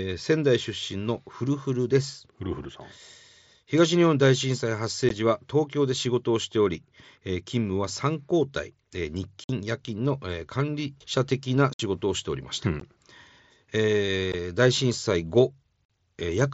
ー、仙台出身のフルフルですフルフルさん東日本大震災発生時は東京で仕事をしており、えー、勤務は3交代、えー、日勤夜勤の、えー、管理者的な仕事をしておりました、うん、えー、大震災後、えー、夜